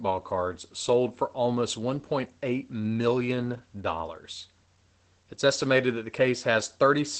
cards sold for almost $1.8 million. It's estimated that the case has 36